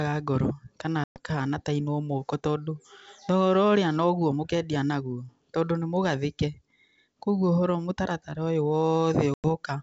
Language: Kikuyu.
ngoro kana akahana ta ainwo moko, tondũ thogora ũrĩa noguo mũkendia naguo, tondũ nĩ mũgathĩke. Kũguo mũtaratara ũyũ wothe ũgoka